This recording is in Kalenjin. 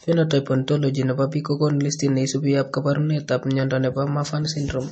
Phenotype Ontology ne po biik ko konu listiit ne isubiap kaabarunetap mnyando ne po Marfan syndrome.